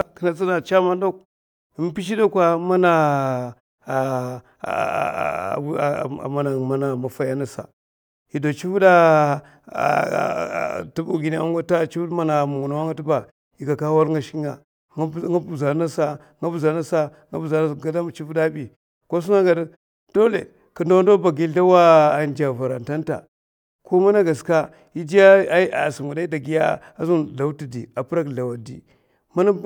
Kinè tsina chaman kam mpizhè chaman mana a maffay a ngasa. yè do a chivid tumbungini angata a chivid a manguno ausa. yè gaka war nga shik nga nga puzo ngasa nga buzo ngasa nga gaka wahala nga shiknga, kaun dolè kir ndawa ndawa ba agi zlau n'ɗè avar antanta ko man agasa yè ayida gi skwi ngidè aka a purak zlau adi. man nara